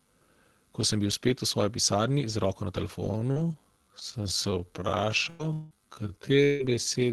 Ko sem bil spet v svoji pisarni z roko na telefonu, sem se vprašal, katere besede